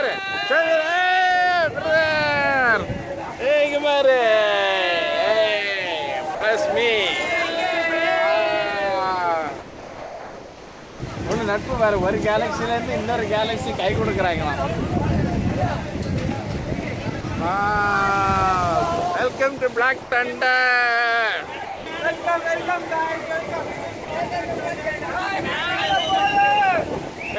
here. Come here, hey, brother. Hey, come here. Hey, press me. ஒன்று நட்பு பாரு ஒரு கேலக்சிலேருந்து இன்னொரு கேலக்சி கை கொடுக்குறாங்களாம் ஆ வெல்கம் டு பிளாக் தண்டர்